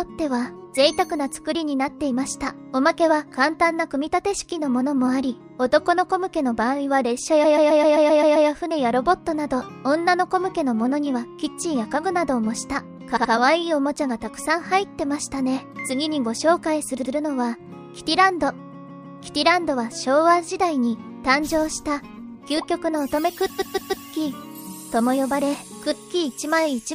っては贅沢な作りになっていましたおまけは簡単な組み立て式のものもあり男の子向けの場合は列車や船やロボットなど女の子向けのものにはキッチンや家具などを模した可愛いおもちゃがたくさん入ってましたね次にご紹介するのはキティランドキティランドは昭和時代に誕生した究極の乙女クッキーとも呼ばれクッキー1枚1